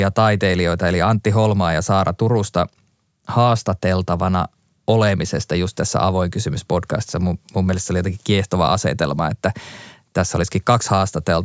taiteilijoita, eli Antti Holmaa ja Saara Turusta haastateltavana olemisesta just tässä avoin kysymys podcastissa. Mun, mun mielestä se oli jotenkin kiehtova asetelma, että – tässä olisikin kaksi haastateltavaa